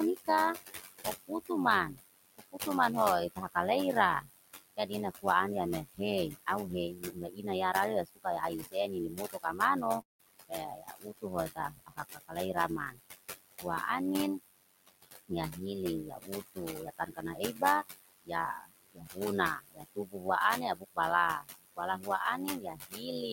nikaa. Ow kutuman, ow kutuman hoi, kutuman hoi, taha kalera. Yadina kuwe ani yame hei, au hei mleina yarali wa suka ya iseni limotok amano, ya utu hoi taha keleira man. Huwa anin ya hili ya utu ya kankana eba, ya ya huna ya tuba huwa ani bukbala. Bukbala huwa anin ya hili,